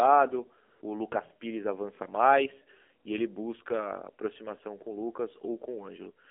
o Lucas Pires avança mais e ele busca aproximação com o Lucas ou com o Ângelo.